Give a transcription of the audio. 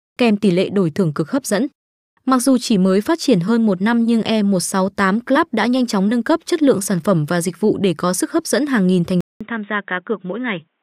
kèm tỷ lệ đổi thưởng cực hấp dẫn. Mặc dù chỉ mới phát triển hơn một năm nhưng E168 Club đã nhanh chóng nâng cấp chất lượng sản phẩm và dịch vụ để có sức hấp dẫn hàng nghìn thành viên tham gia cá cược mỗi ngày.